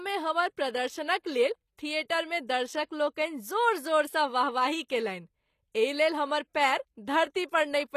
हमर प्रदर्शनक लेल थिएटरमे दर्शकलोकनि जोर जोरसँ वाहवाही कयलनि, एहि लेल हमर पयर धरती पर नहि